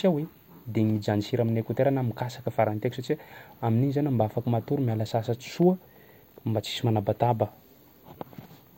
aho e de mijanjy hira amin'ny écouteur na am'casque farany tiako satsia amin'iny zany aho mba afaka matory miala sasatsy soa mba tsisy manabataba.